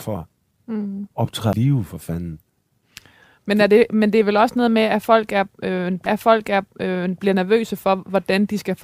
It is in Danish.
derfor mm. optræder live, for fanden. Men, er det, men det er vel også noget med, at folk er, øh, bliver nervøse for, hvordan de skal